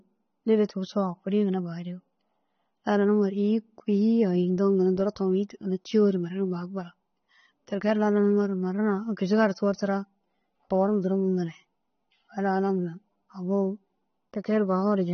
lili tigisoo kurii ginna bahure lananuŋore îyi kui îyi yai undoo ŋa duro toom îyi cî yoo re mire ru bafug bara te kee ru lananuŋore marana kišigaa ru togortira kogorum mû mere halaa num agu te kee ru bahore